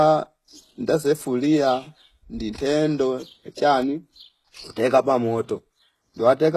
nde sefulia ndi ntendo chami teka hapa moto nduteeka